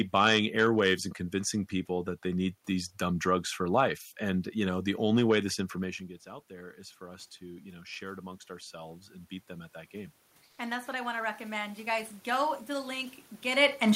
buying airwaves and convincing people that they need these dumb drugs for life. And, you know, the only way this information gets out there is for us to, you know, share it amongst ourselves and beat them at that game. And that's what I want to recommend. You guys go to the link, get it, and